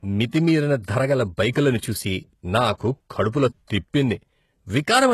మితిమీరిన ధరగల బైకులను చూసి నాకు కడుపులో తిప్పింది. వికారం